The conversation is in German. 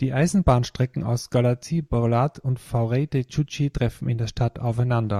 Die Eisenbahnstrecken aus Galați–Bârlad und Făurei–Tecuci treffen in der Stadt aufeinander.